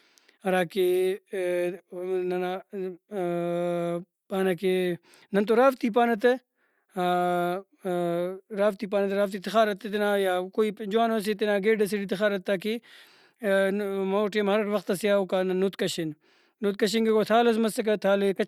ہراکہ ننا پانہ کہ نن تو راوتی پانہ راوتی پانہ تہ رواتی ٹی تخارہ انت تے تینا یا کوئی جوانو اسہ تینا گیڈ ئسیٹ تخارہ تاکہ ہمو ٹائم ہر وخت سے آ اوکان نن نُت کشن۔ نت کشنگ کہ گڑا تال ئس مسکہ تال ئے کچ